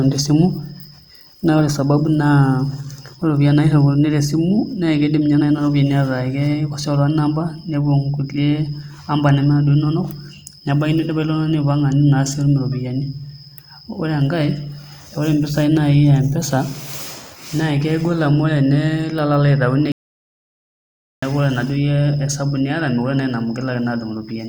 te esimu naa ore sababu naa, ore iropiyiani nairriuni te esimu naa teniidimnena ropiyiani aataa tenikosea oltung'ani namba nepuo nkulie amba neme kunda inonok nebaiki nidipa ilo tung'ani aipang'a nitu naa sii itum iropiyiani, ore enkae ore mpisaai naai e M-pesa naa kehol amu are enilo alo aitau naa neeku ore iyie enaduo esabu niata meekure naa ina mau igilaki aadung' iropiyiani.